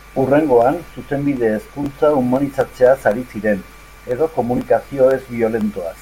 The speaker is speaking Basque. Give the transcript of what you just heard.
Hurrengoan, Zuzenbide-hezkuntza humanizatzeaz ari ziren, edo komunikazio ez-biolentoaz...